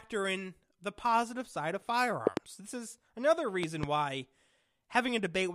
in the positive side of firearms. This is another reason why having a debate